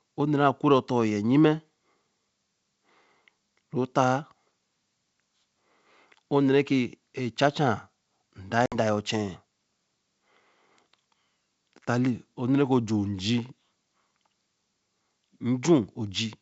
Ō nne ra kur re otor ya Ibjimo ru ttāa ō n̄ne re cha-cha ndayindayin chen ē tta lēe, o nn̄e re ke nju ojī